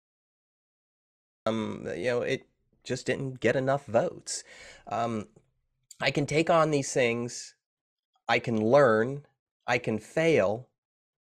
Um, you know, it just didn't get enough votes. Um, I can take on these things. I can learn. I can fail